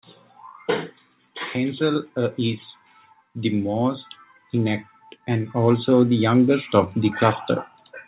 Hainzel A is the most intact and also the youngest of the cluster.